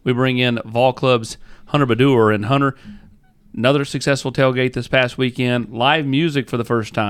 we bring in Vol Club's Hunter Badur. And Hunter, another successful tailgate this past weekend, live music for the first